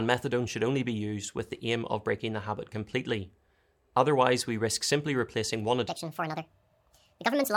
methadone should only be used with the aim of breaking the habit completely. Otherwise, we risk simply replacing one addiction for another. The government's